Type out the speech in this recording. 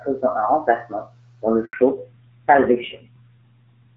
faisant un remplacement dans le show Salvation.